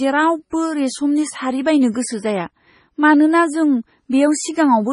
जेरावबो रेसमनि सारि बायनो गोसो जाया, मानोना जों बेयाव सिगाङावबो